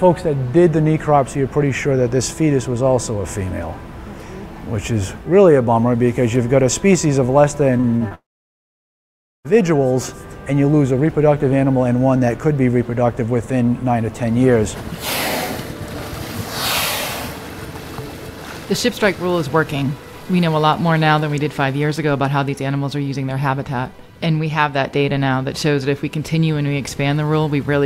folks that did the knee necropsy are pretty sure that this fetus was also a female, which is really a bummer because you've got a species of less than yeah. individuals and you lose a reproductive animal and one that could be reproductive within nine to 10 years. The ship strike rule is working. We know a lot more now than we did five years ago about how these animals are using their habitat and we have that data now that shows that if we continue and we expand the rule, we really